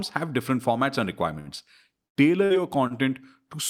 have different formats and requirements. Tailor your content to